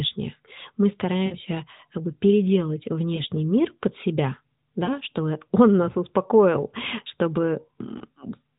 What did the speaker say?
внешнее. Мы стараемся как бы переделать внешний мир под себя, да, чтобы он нас успокоил, чтобы